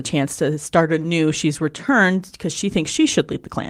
chance to start anew, she's returned because she thinks she should lead the clan.